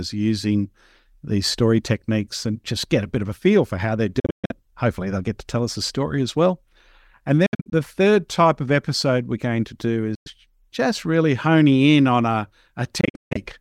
is using these story techniques and just get a bit of a feel for how they're doing it. Hopefully, they'll get to tell us a story as well. And then the third type of episode we're going to do is just really honing in on a, a technique,